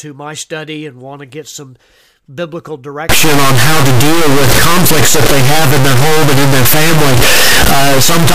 my study and want to get some biblical direction on how to deal with conflicts that they have in their home and in their family. Uh, sometimes